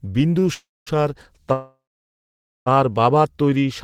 বিন্দুসার, তাঁর বাবার তৈরি